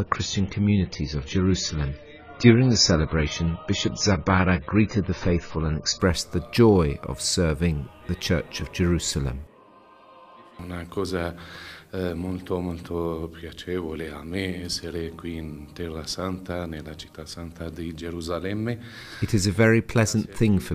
Christian communities of Jerusalem. During the celebration, Bishop Zabbara greeted the faithful and expressed the joy of serving the Church of Jerusalem. Una cosa eh, molto molto piacevole a me essere qui in Terra Santa, nella città santa di Gerusalemme. It is a very pleasant thing for